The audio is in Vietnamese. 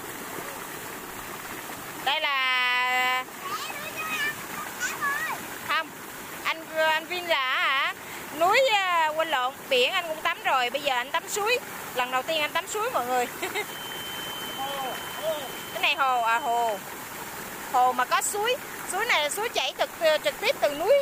đây là anh Vin là hả núi ờ, quên lộn biển anh cũng tắm rồi bây giờ anh tắm suối lần đầu tiên anh tắm suối mọi người cái này hồ à hồ hồ mà có suối suối này là suối chảy trực ờ, trực tiếp từ núi